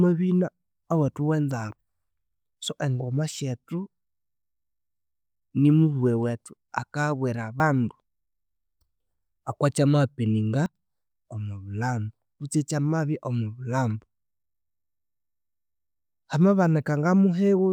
mabina awethu wenzaro. So engoma syethu nimubuweghe wethu akabwera abandu okokyama happening omobulhambu, kutsi ekyamabya omobulhambu. Hamabanika ngamuhiwu